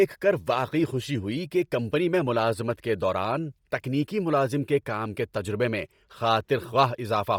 کر واقعی خوشی ہوئی کہ کمپنی میں ملازمت کے دوران تکنیکی ملازم کے کام کے تجربے میں خاطر خواہ اضافہ